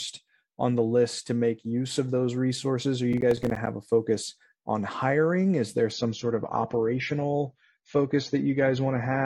on the list to make use of those resources? Are you guys going to have a focus on hiring? Is there some sort of operational focus that you guys want to have?